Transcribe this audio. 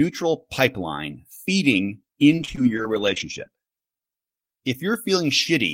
neutral pipeline feeding into your relationship. If you're feeling shitty